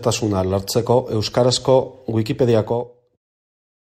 lastertasuna lortzeko euskarazko Wikipediako testuak daude.